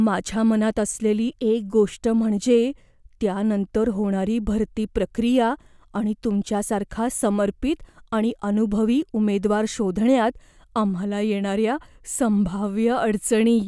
माझ्या मनात असलेली एक गोष्ट म्हणजे त्यानंतर होणारी भरती प्रक्रिया आणि तुमच्यासारखा समर्पित आणि अनुभवी उमेदवार शोधण्यात आम्हाला येणाऱ्या संभाव्य अडचणी.